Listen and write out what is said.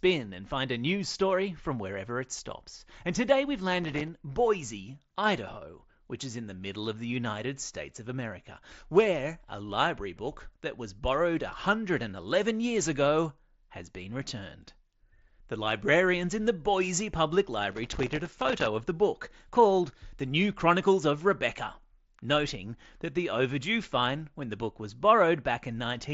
spin and find a news story from wherever it stops. And today, we've landed in Boise, Idaho, which is in the middle of the United States of America, where a library book that was borrowed 111 years ago has been returned. The librarians in the Boise Public Library tweeted a photo of the book called The New Chronicles of Rebecca, noting that the overdue fine when the book was borrowed back in